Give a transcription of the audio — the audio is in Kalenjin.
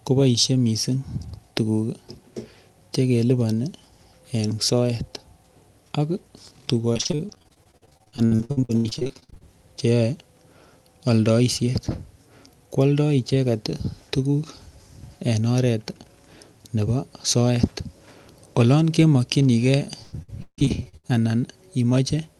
koboisie mising tuguk che keliponi en soet ak tugosiek anan kompunisiek che yoe oldoisiet ko alda icheget tuguk en oret nebo soet. Olon kemokinige kiy anan imoche